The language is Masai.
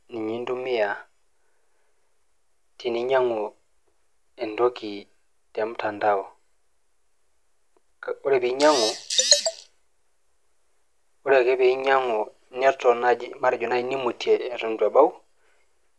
ninche intumia teninyang'u entoki temtandao. Ore pinyang'u, ore ake pinyang'u neton naji, matejo naji nimutie eton itu ebao,